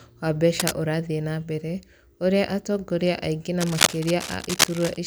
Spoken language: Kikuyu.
wa mbeca ũrathiĩ na mbere, ũrĩa atongoria aingĩ na makĩria a iturwa